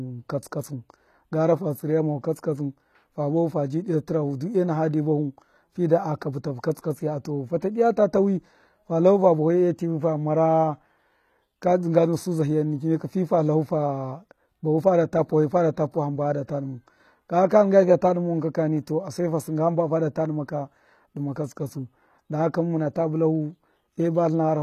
katsṫ katsu gara fa tsṫre ghamahu katsṫ katsṫ fa buwahu faji dṫya tṫra hu de e fade bahu fida a kabṫ tahu katsṫ katsṫya a tuwafu fata dṫya ta wi fa tlahu fa bafe e tṫvṫ fa mar aka dṫnga nu su za hi niki nai ka fu fa tlahu fa ba fadata puwafai fada ta puwa hṫmba fada ta dṫmai ka dinga fiya ta dṫma wankaka ni to dama fa sṫn hamba fada ta dṫma ka duma katsṫkatsu don kaha mun muna ta bula nu e batlṫna gharaho